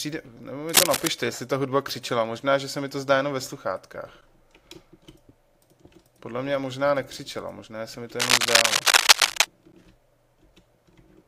Nepřijde, nebo mi to napište, jestli ta hudba křičela. Možná, že se mi to zdá jenom ve sluchátkách. Podle mě možná nekřičela, možná se mi to jenom zdálo.